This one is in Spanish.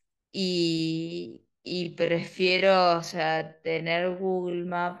y, y prefiero, o sea, tener Google